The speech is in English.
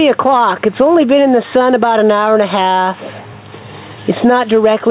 o'clock. It's only been in the sun about an hour and a half. It's not directly